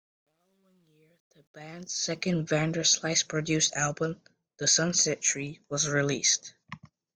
The following year, the band's second Vanderslice-produced album, "The Sunset Tree", was released.